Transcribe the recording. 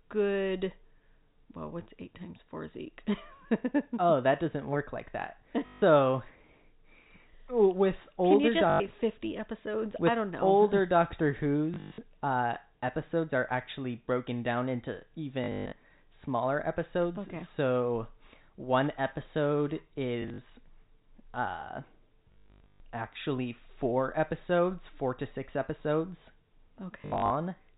good well, what's eight times four, Zeke? oh, that doesn't work like that. So with older, can you just doc- say fifty episodes? I don't know. Older Doctor Who's uh, episodes are actually broken down into even smaller episodes. Okay. So one episode is uh, actually four episodes, four to six episodes okay. long.